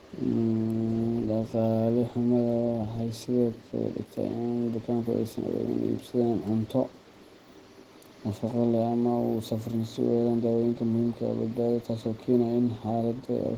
Dhaqaale xumadu waxay sidoo kale ka dhigtaa in bukaanku aysan awoodin inay iibsadaan cunto nafaqo leh ama ay u safraan si ay u helaan daawooyinka muhiimka u ah badbaadadooda, taas oo keenaysa in xaaladooda caafimaad